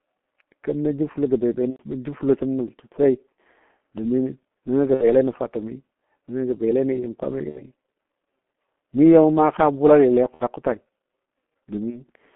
kemənɔ jə fulotəm nəl sosai, domin nəngɔ gə bele nən. fatəmi, nəngɔ gə bele nən yɨm kwamigən, mi ya mʊ maa kaa bʊlalile a kʊta kʊtai domin